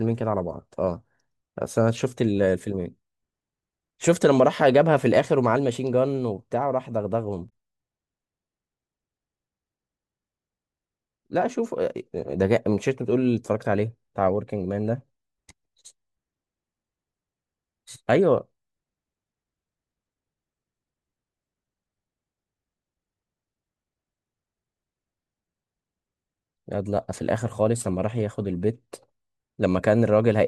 فيلمين كده على بعض اه اصل انا شفت ال- الفيلمين شفت لما راح جابها في الاخر ومعاه الماشين جان وبتاع وراح دغدغهم لا شوف آه، ده جاء من شركة بتقول اتفرجت عليه بتاع وركينج مان ده ايوه لا لا، في الاخر خالص لما راح ياخد البت لما كان الراجل